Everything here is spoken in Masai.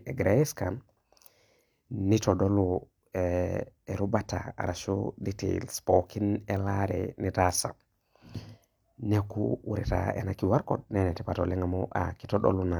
egirai ai scan nitodoluribare ashu details pookin nitaasa neaku ore ena QR code na kitadolu